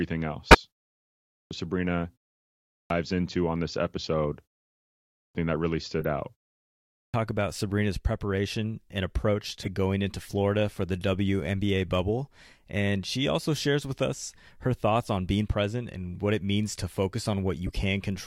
everything else. what Sabrina dives into on this episode something that really stood out talk about Sabrina's preparation and approach to going into Florida for the WNBA bubble. And she also shares with us her thoughts on being present and what it means to focus on what you can